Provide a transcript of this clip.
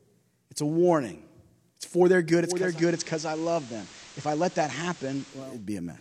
it's a warning. It's for their good, it's because I love them. If I let that happen, well, it'd be a mess.